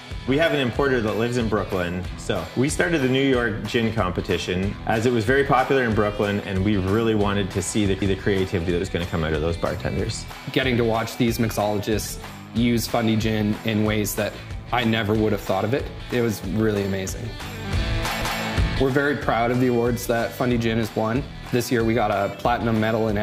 We have an importer that lives in Brooklyn, so we started the New York gin competition as it was very popular in Brooklyn and we really wanted to see the creativity that was gonna come out of those bartenders. Getting to watch these mixologists use Fundy Gin in ways that I never would have thought of it, it was really amazing. We're very proud of the awards that Fundy Gin has won. This year we got a platinum medal in